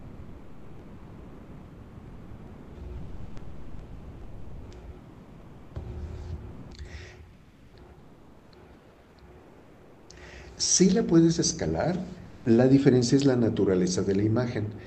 Si la puedes escalar, la diferencia es la naturaleza de la imagen.